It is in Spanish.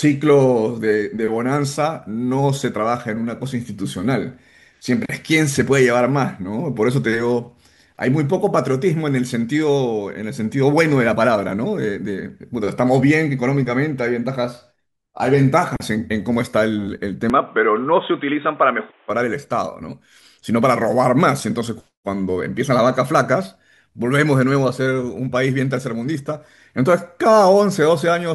ciclos de, de bonanza no se trabaja en una cosa institucional. Siempre es quién se puede llevar más, ¿no? Por eso te digo, hay muy poco patriotismo en el sentido, en el sentido bueno de la palabra, ¿no? De, de, puta, estamos bien económicamente, hay ventajas, hay ventajas en, en cómo está el, el tema, pero no se utilizan para mejorar el Estado, ¿no? Sino para robar más. Entonces, cuando empiezan las vacas flacas, volvemos de nuevo a ser un país bien tercermundista entonces, cada 11, 12 años